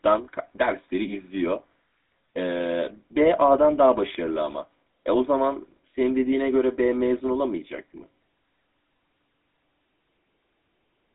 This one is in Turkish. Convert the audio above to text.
ka- dersleri izliyor. Ee, B A'dan daha başarılı ama. E o zaman senin dediğine göre B mezun olamayacak mı?